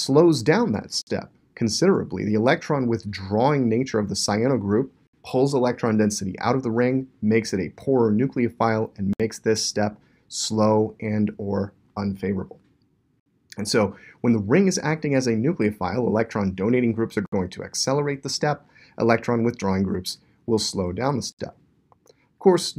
slows down that step considerably. The electron withdrawing nature of the cyano group pulls electron density out of the ring, makes it a poorer nucleophile, and makes this step slow and or unfavorable. And so when the ring is acting as a nucleophile, electron donating groups are going to accelerate the step, electron withdrawing groups will slow down the step. Of course,